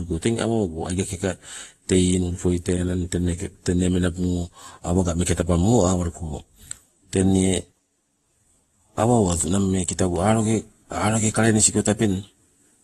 teng awa owepe aigakeka tei eng upoitoieng tee meeke tenne menabumo awaga meeke taba mo awaluko, teng inne awa owatu nammee kitau aloke, aloke kalenisigo tabeng.